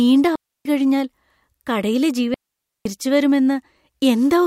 നീണ്ട കഴിഞ്ഞാൽ കടയിലെ ജീവനക്കാർ തിരിച്ചുവരും എന്ന് എന്താ